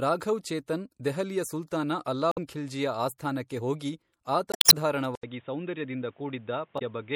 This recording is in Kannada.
ರಾಘವ್ ಚೇತನ್ ದೆಹಲಿಯ ಸುಲ್ತಾನ ಅಲ್ಲಾವುದ್ದೀನ್ ಖಿಲ್ಜಿಯ ಆಸ್ಥಾನಕ್ಕೆ ಹೋಗಿ, ಆತನಿಗೆ ಅಸಾಧಾರಣವಾಗಿ ಸೌಂದರ್ಯದಿಂದ ಕೂಡಿದ್ದ ಬಗ್ಗೆ